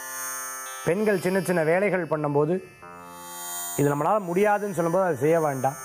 பெண்கள் சின்ன சின்ன வேலைகள் பண்ணும்போது இது நம்மளால் முடியாதுன்னு சொல்லும்போது அதை செய்ய வேண்டாம்